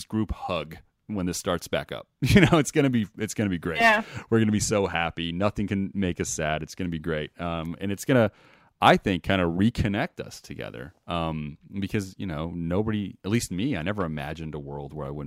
this group hug when this starts back up. You know, it's gonna be it's gonna be great. Yeah. We're gonna be so happy. Nothing can make us sad. It's gonna be great. Um, and it's gonna, I think, kind of reconnect us together. Um, because you know, nobody, at least me, I never imagined a world where I wouldn't